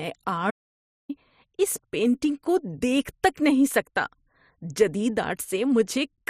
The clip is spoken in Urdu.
میں آرٹ اس پینٹنگ کو دیکھ تک نہیں سکتا، جدید آرٹ سے مجھے